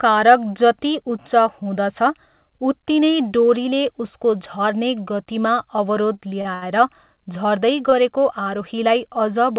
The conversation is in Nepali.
कारक जति उच्च हुँदछ उत्ति नै डोरीले उसको झर्ने गतिमा अवरोध ल्याएर झर्दै गरेको आरोहीलाई अझ